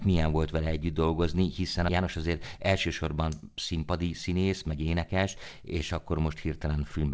milyen könnyen volt vele együtt dolgozni, hiszen a János azért elsősorban színpadi színész, meg énekes, és akkor most hirtelen filmben